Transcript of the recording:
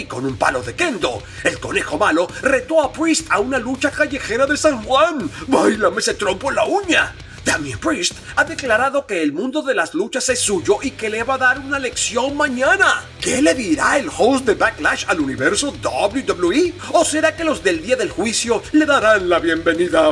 con un palo de kendo, el conejo malo retó a Priest a una lucha callejera de San Juan. ¡Báilame ese trompo en la uña! Damien Priest ha declarado que el mundo de las luchas es suyo y que le va a dar una lección mañana. ¿Qué le dirá el host de Backlash al universo WWE? ¿O será que los del día del juicio le darán la bienvenida